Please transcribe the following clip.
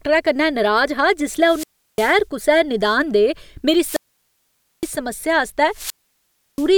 डाक्टरै कन्नै नराज हा जिसलै कुसै निदान दे मेरी समस्या आस्तै जरूरी